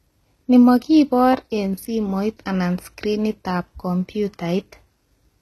Ni makibor eng simoit ana screenitab komputait